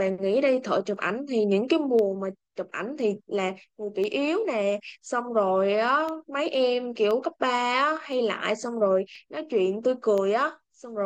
bà nghĩ đi thợ chụp ảnh thì những cái mùa mà chụp ảnh thì là người kỷ yếu nè xong rồi á mấy em kiểu cấp ba á hay lại xong rồi nói chuyện tôi cười á xong